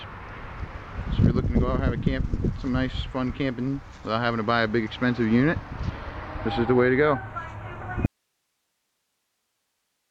So if you're looking to go out and have a camp, some nice fun camping without having to buy a big expensive unit, this is the way to go.